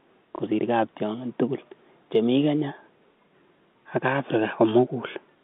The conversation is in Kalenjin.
kosir kap tiong'in tugul che mi Kenya ak Africa komugul.